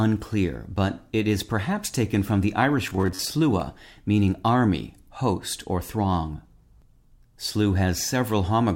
unclear, but it is perhaps taken from the Irish word slua, meaning army, host, or throng. Slew has several